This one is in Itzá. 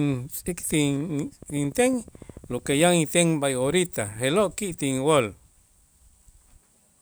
intz'ik tin inten lo que ya inten b'ay orita je'lo' ki' tinwool.